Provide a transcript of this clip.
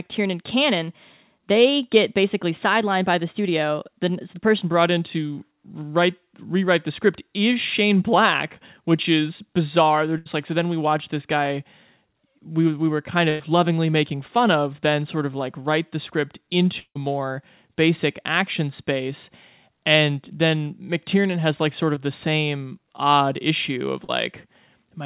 McTiernan canon, they get basically sidelined by the studio. The, the person brought in to write rewrite the script is Shane Black, which is bizarre. They're just like, so then we watch this guy we we were kind of lovingly making fun of, then sort of like write the script into more basic action space. And then McTiernan has like sort of the same odd issue of like, am